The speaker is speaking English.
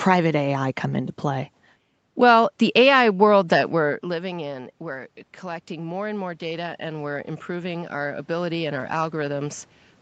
private AI come into play? Well, the AI world that we're living in, we're collecting more and more data and we're improving our ability and our algorithms